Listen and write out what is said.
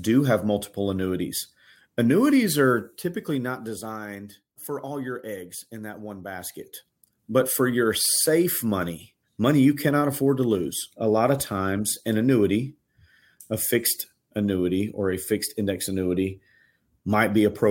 do have multiple annuities. Annuities are typically not designed for all your eggs in that one basket, but for your safe money, money you cannot afford to lose. A lot of times, an annuity, a fixed annuity or a fixed index annuity, might be